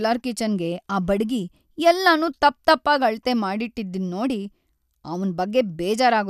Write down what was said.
ಕಿಚನ್‌ಗೆ‌ ಆ ಬಡಗಿ ಎಲ್ಲನೂ ತಪ್ಪ್ ತಪ್ಪಾಗ್ ಅಳತೆ ಮಾಡಿಟ್ಟಿದ್ದಿದ್ನೋಡಿ ಅವ್ನ್‌ ಬಗ್ಗೆ ಬೇಜಾರಾಗೋಯ್ತು.